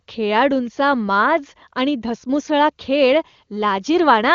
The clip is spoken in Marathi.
खेळाडूंचा माज आणि धसमुसळा खेळ लाजिरवाणा